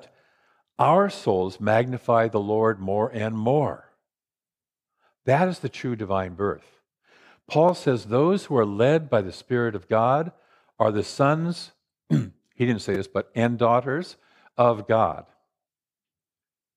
our souls magnify the Lord more and more. That is the true divine birth. Paul says those who are led by the Spirit of God are the sons, he didn't say this, but and daughters of God.